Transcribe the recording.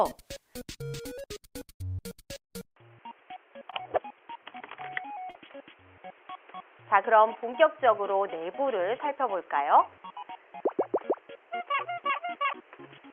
자, 그럼 본격적으로 내부를 살펴볼까요?